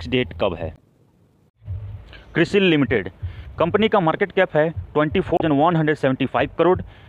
date कब है CRISIL limited company का मार्केट कैप है 24,175 करोड़